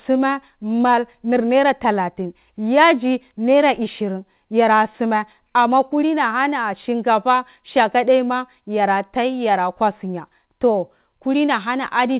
soma mal ahanini ma nil naira talatin yoji ahanini shimkafa shakadai ma yara toi yarda kwasina toh kulini ahori adi